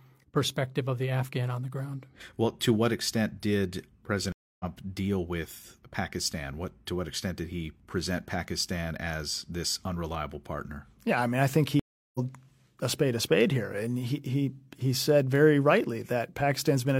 perspective of the Afghan on the ground. Well, to what extent did President Trump deal with Pakistan? What to what extent did he present Pakistan as this unreliable partner? Yeah, I mean, I think he called a spade a spade here, and he he he said very rightly that Pakistan's been a